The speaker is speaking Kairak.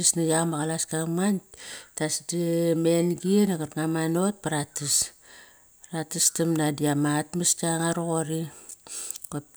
na yak ama qalaska vam nga me en-gi na qarkanga ma not bara tas, ratastamna diamat mas kianga roqori. Qopki